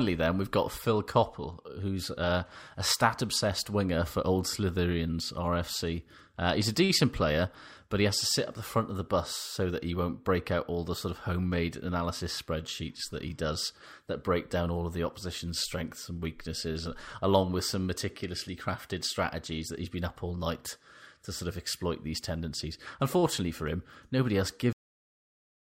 then we've got Phil Koppel, who's uh, a stat obsessed winger for Old Slytherins RFC. Uh, he's a decent player, but he has to sit up the front of the bus so that he won't break out all the sort of homemade analysis spreadsheets that he does that break down all of the opposition's strengths and weaknesses, along with some meticulously crafted strategies that he's been up all night to sort of exploit these tendencies. Unfortunately for him, nobody else gives just